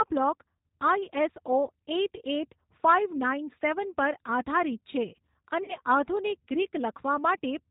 block ISO eight eight five nine seven પર આધારિત છે અને આધુનિક ગ્રીક લખવા માટે